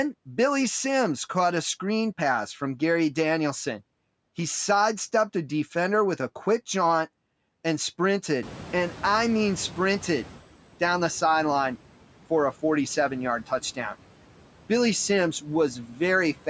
Billy Sims caught a screen pass from Gary Danielson. He sidestepped a defender with a quick jaunt and sprinted, and I mean sprinted, down the sideline for a 47 yard touchdown. Billy Sims was very